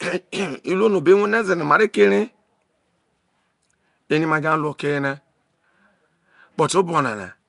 iruo nọ obọ ewune ze no ma re kere rere ma jo ha in oke ye na but obo nana